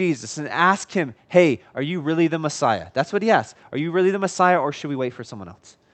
Jesus and ask him, Hey, are you really the Messiah? That's what he asks. Are you really the Messiah, or should we wait for someone else?